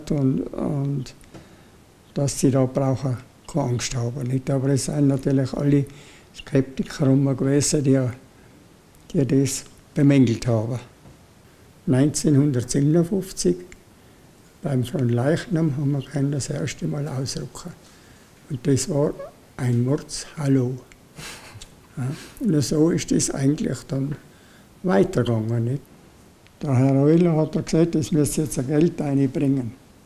und, und dass sie da brauchen keine Angst haben. Nicht? Aber es sind natürlich alle Skeptiker gewesen, die, die das bemängelt haben. 1957 beim Freund Leichnam haben wir das erste Mal ausrücken. Und das war ein Mordshallo. Ja, und so ist das eigentlich dann weitergegangen. Nicht? Der Herr Euler hat gesagt, ich müsste jetzt ein Geld einbringen,